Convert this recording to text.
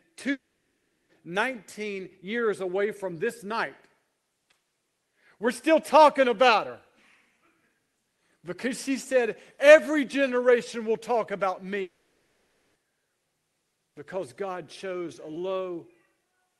2,019 years away from this night, we're still talking about her. Because she said, Every generation will talk about me. Because God chose a low,